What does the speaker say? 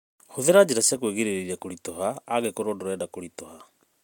Hũthira njĩra cia kũĩrigĩrĩria kũrituha angĩkorwo ndũrenda kũritũha.